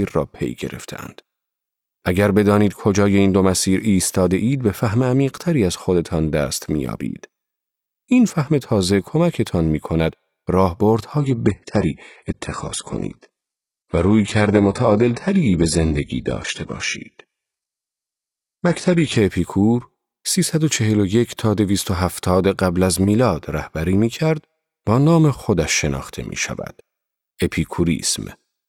را پی گرفتند. اگر بدانید کجای این دو مسیر ایستاده اید به فهم عمیقتری از خودتان دست میابید. این فهم تازه کمکتان می کند راهبردهای بهتری اتخاذ کنید و روی کرده متعادل به زندگی داشته باشید. مکتبی که اپیکور 341 تا 270 قبل از میلاد رهبری می با نام خودش شناخته می شود. اپیکوریسم